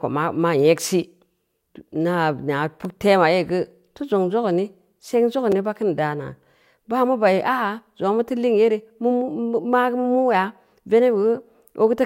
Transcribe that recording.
maa nyeg si, ina nya puktema yee geu teu zong zoga ni song zoga nib a kin deana, bimgna mu bai ah ah zongna mu teu ling yere, magu mu maya, venebu geu, ogeu teu